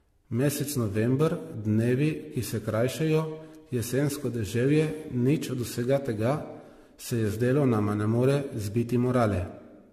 Mesec november, dnevi, ki se krajšajo, jesensko deževje, nič od vsega tega, se je zdelo, nama ne more zbiti morale.